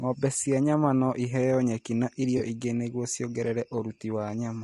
Ng'ombe cia nyama no iheo nyeki na irio ingĩ nĩguo ciongerere ũruti wa nyama.